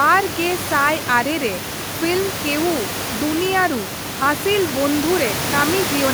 ᱵᱟᱨ ᱜᱮ ᱥᱟᱭ ᱟᱨᱮ ᱨᱮ ᱯᱷᱤᱞᱢ ᱠᱮᱣᱩ ᱫᱩᱱᱤᱭᱟᱨᱩ ᱟᱥᱤᱞᱚ ᱵᱚᱱᱫᱷᱩ ᱨᱮ ᱠᱟᱹᱢᱤ ᱡᱤᱭᱚᱱᱮ